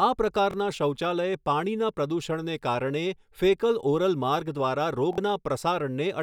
આ પ્રકારના શૌચાલય પાણીના પ્રદૂષણને કારણે ફેકલ ઓરલ માર્ગ દ્વારા રોગના પ્રસારણને